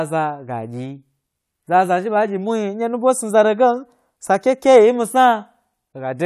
za ga ɗyi za za ga dyi muhni nubo sni zade ge m sa ke ke yeo, emi sna hega de